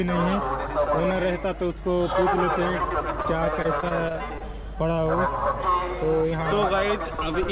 भी नहीं है ओनर रहता तो उसको पूछ लेते हैं क्या कैसा पड़ा होगा तो यहाँ तो गाइज अभी